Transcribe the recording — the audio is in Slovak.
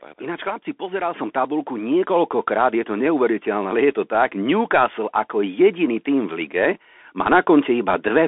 prehra. Ináč, chlapci, pozeral som tabulku niekoľkokrát, je to neuveriteľné, ale je to tak. Newcastle ako jediný tým v lige má na konte iba dve